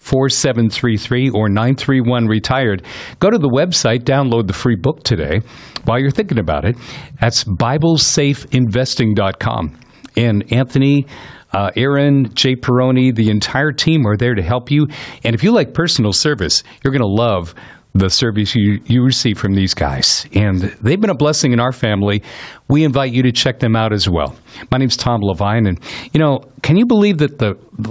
4733 or 931 Retired. Go to the website, download the free book today while you're thinking about it, that's BibleSafeInvesting.com. And Anthony, uh, Aaron, Jay Peroni, the entire team are there to help you. And if you like personal service, you're going to love the service you, you receive from these guys. And they've been a blessing in our family. We invite you to check them out as well. My name's Tom Levine. And, you know, can you believe that the,